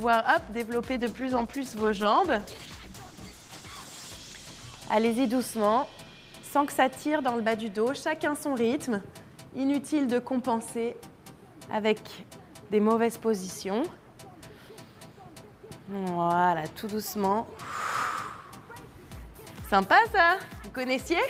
pouvoir développer de plus en plus vos jambes. Allez-y doucement sans que ça tire dans le bas du dos, chacun son rythme. Inutile de compenser avec des mauvaises positions. Voilà, tout doucement. Sympa ça, vous connaissiez